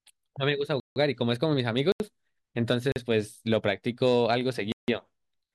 no me gusta jugar. Y como es como mis amigos, entonces pues lo practico algo seguido.